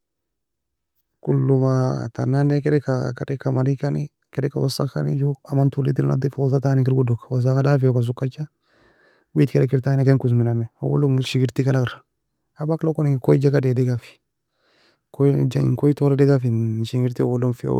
Kolo man tan nan ne kedika kedika manie kani kefika وسخ kani joue aman toue ledier, nadifosa tani kir goudo وساخة dafi. Talo sokecha widkir ekir tani ken kosmi namie awal log engir shigirti galagra abak logon engir koye jagad ea degafie koye en koye toe degafi shegiry اول lofi اول